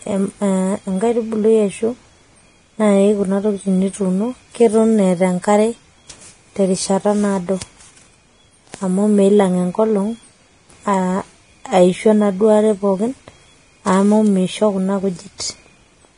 enkaitubului ashu naai kuna tokitin nituuno, keton eeta enkare terishata naado. amu meilang' enkolongg' aishu enaduoo are pookin amu meisho kuna kujit.